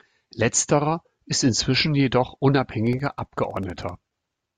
Letzterer ist inzwischen jedoch unabhängiger Abgeordneter.